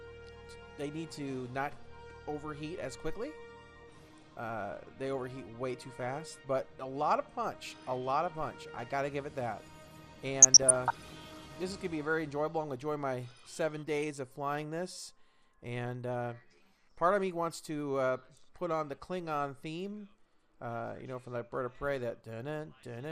they need to not overheat as quickly. Uh, they overheat way too fast, but a lot of punch, a lot of punch. I gotta give it that. And uh, this is gonna be very enjoyable. I'm gonna enjoy my seven days of flying this, and uh, part of me wants to uh, put on the Klingon theme, uh, you know, from that Bird of Prey, that dun